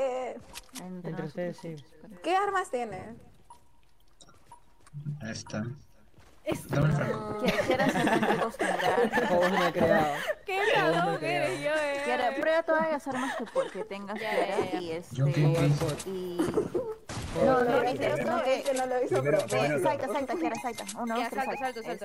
Eh, entre ustedes sí. ¿Qué armas tiene? Esta. Esta. Quieras acostumbrar. O una creado. Qué creado eres yo, eh. Quiera, prueba todas las armas que, tengas que y este. Y no, este no, este no lo hizo, pero... Salta, salta, Kiara, salta. Uno, dos, salta. salta,